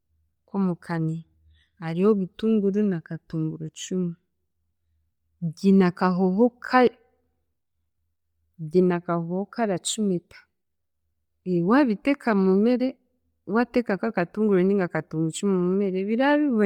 k'omunywa hariho obutunguru na katungurucumu biine akahooho kabi biine akahooho karacumita, waabiteeka mu meere, waateeka nk'akatunguru ninga katungurucumu mu meere bira